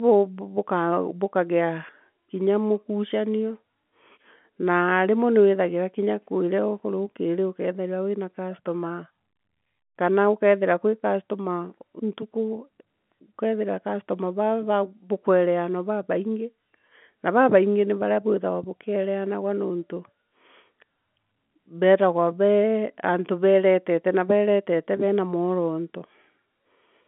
bukagaa kimya mukuchanio naa rimwe niwithagira kinya kwirio ruukiri ukethire wina customer kana ukethira kwina customer ntuku. ukeethira customer baa bukwereanwa babaingi. na babaingi i barea bwithainwa bukieranagwa nontu bethagwa boe antu beesetete na beesetete bena mworonto.